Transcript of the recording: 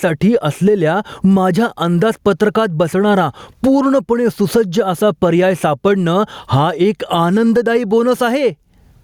असलेल्या माझ्या अंदाजपत्रकात बसणारा पूर्णपणे सुसज्ज असा पर्याय सापडणं हा एक आनंददायी बोनस आहे.